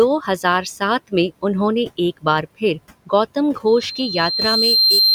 दो हज़ार सात में उन्होंने एक बार फिर गौतम घोष की यात्रा में एक